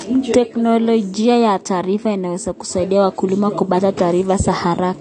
Teknolojia ya taarifa inaweza kusaidia wakulima kupata taarifa za haraka.